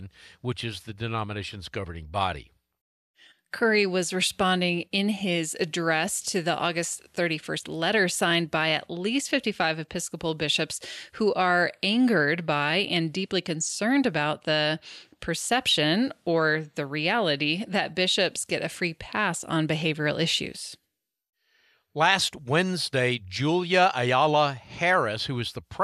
which is the denomination's governing body. Curry was responding in his address to the August 31st letter signed by at least 55 Episcopal bishops who are angered by and deeply concerned about the perception or the reality that bishops get a free pass on behavioral issues. Last Wednesday, Julia Ayala Harris, who is the